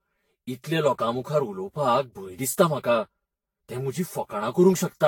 इतल्या लोकां मुखार उलोवपाक भंय दिसता म्हाका. ते म्हजी फकाणां करूंक शकतात.